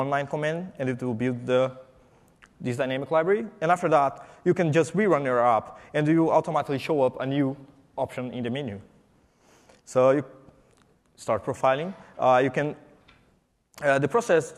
one-line command, and it will build the this dynamic library. And after that, you can just rerun your app, and you automatically show up a new option in the menu. So you start profiling. Uh, you can, uh, the process